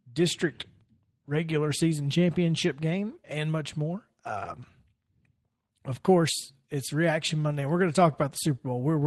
district regular season championship game, and much more. Um, of course, it's Reaction Monday. We're going to talk about the Super Bowl. We're, we're